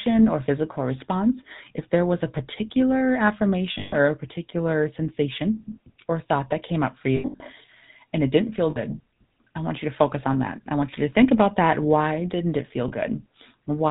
or physical response. If there was a particular affirmation or a particular sensation or thought that came up for you and it didn't feel I want you to focus on that. I want you to think about that. Why didn't it feel good? Why